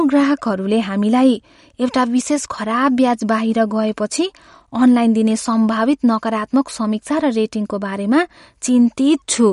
ग्राहकहरूले हामीलाई एउटा विशेष खराब ब्याच बाहिर गए पछि अनलाइन दिने सम्भावित नकारात्मक समीक्षा र रेटिङको बारेमा चिन्तित छु।